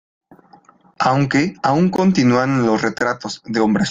Aunque aún continúan los retratos de hombres